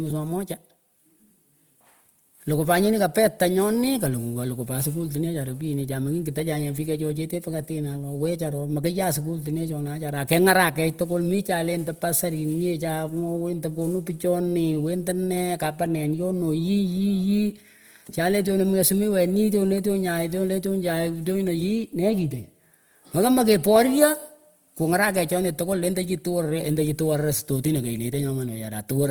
meswah moja likuh pat nyinih kapetah nyonih kalukha kalukuh pat skull tinih wechara ropienchah mekingitahchanyeh pihkachah cheteh pa katinah looh wechara ooh mekiyat skull tinyeh chonah wechara akengarak keyh tkwul michaeh lendah bursarin eeh chaeh mwoun leh kanuh pchonih endaneh kapanen yona yih yih yih chaleh tyonah mwishimi wen yih tyonah tyonyah choleh tyonday tyonah yih neeh kich mahamah keporyah kungarakechonih tkwul lendechi tworerer endehchi twororah stotinah kenyeteh nyoman wechara atoh